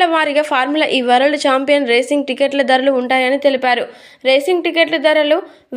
వారీగా ఫార్ములా ఈ world champion racing టికెట్ల ధరలు ఉంటాయని తెలిపారు రేసింగ్ టికెట్ల ధరలు